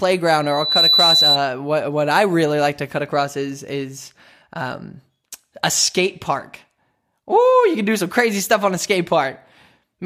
playground or I'll cut across a, uh, what what I really like to cut across is is um, a skate park. Ooh, you can do some crazy stuff on a skate park.